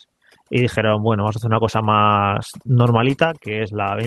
y dijeron, bueno, vamos a hacer una cosa más normalita, que es la